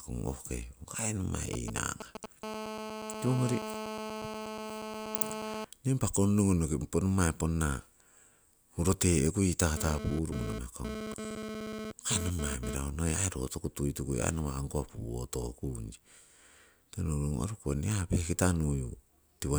hong ai nommai anagah tiwogori ni impah konnogon nommai ponna urote'ku yii tata purungu namakong. Hong i nommai mirahu no rotuku tuitukui nawah oh hong koh puhotogon, tikoh nohunnon oruko nii aii oh pehkita nuyu